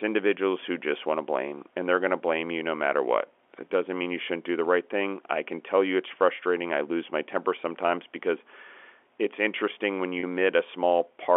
individuals who just want to blame and they're going to blame you no matter what. It doesn't mean you shouldn't do the right thing. I can tell you it's frustrating. I lose my temper sometimes because it's interesting when you mid a small part